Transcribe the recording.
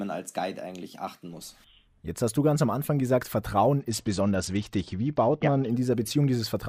man als Guide eigentlich achten muss. Jetzt hast du ganz am Anfang gesagt, Vertrauen ist besonders wichtig. Wie baut ja. man in dieser Beziehung dieses Vertrauen